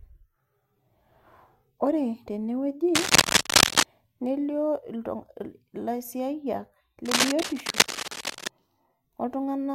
ore tenewueji nelio laisiahiak lee biotisho oltung'ana